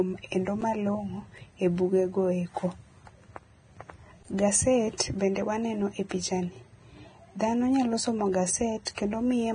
malongo e buge goeko. Gaset bende waneno e pichani, dhano nyalo somo gaset kendo miye